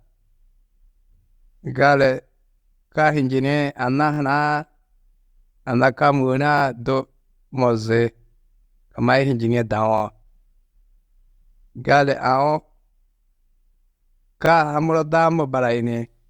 Gali ka hinjinĩ anna hunã anna ka môore-ã du mozi. Kumayi hinjinîe dawo. Gali aũ ka-ã ha muro daammo barayini.